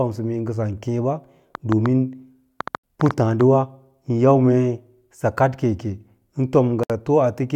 pamsɚ mee kɚ ngɚ kii ɓɚ domin pattààdiwa yin yau mei sɚ kaɗ keke tom ngɚ fo ateke